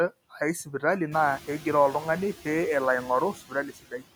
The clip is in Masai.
aesipitali naa egiroo oltung'ani pee elo aing'oru sipitali sidai